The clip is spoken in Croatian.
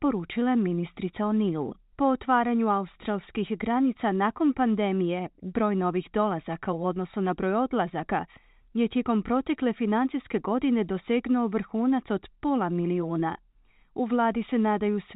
poručila je ministrica O'Neill. Po otvaranju australskih granica nakon pandemije, broj novih dolazaka u odnosu na broj odlazaka – je tijekom protekle financijske godine dosegnuo vrhunac od pola milijuna. U vladi se nadaju